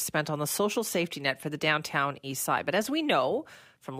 spent on the social safety net for the downtown east side. But as we know from